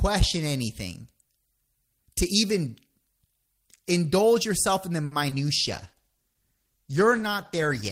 question anything, to even indulge yourself in the minutia. You're not there